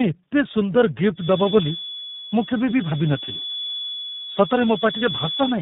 ଏତେ ସୁନ୍ଦର ଗିଫ୍ଟ ଦବ ବୋଲି ମୁଁ କେବେ ବି ଭାବିନଥିଲି, ସତରେ ମୋ' ପାଟିରେ ଭାଷା ନାଇଁ